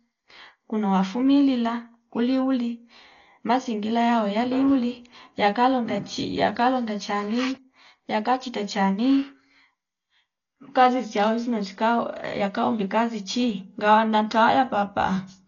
kuno wafumilia kuli uli mazingila yawe yaliuli yakalonda chi yakalonda chani yakachita chani mkazi siya wonzi zino zikao yakaombi kazi chi ngawa nantawaya papa